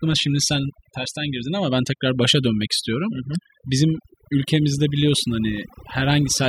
şimdi sen tersten girdin ama ben tekrar başa dönmek istiyorum. Hı hı. Bizim ülkemizde biliyorsun hani herhangi servis